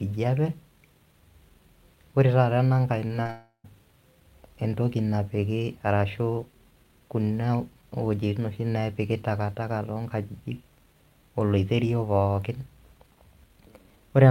enkjiape ore taata enankae naa entoki napiki arashu kuna wojitin oshi nepiki takataka tonkajijik oloiterio pookin ore